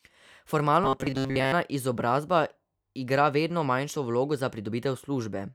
Formalno pridobljena izobrazba igra vedno manjšo vlogo za pridobitev službe.